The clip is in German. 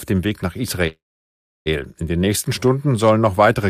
dem Weg nach Israel. In den nächsten Stunden sollen noch weitere